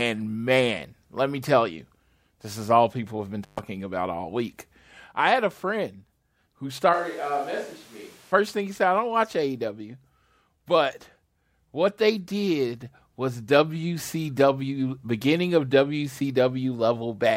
And man, let me tell you, this is all people have been talking about all week. I had a friend who started uh, messaged me. First thing he said, I don't watch AEW, but what they did was WCW beginning of WCW level bad.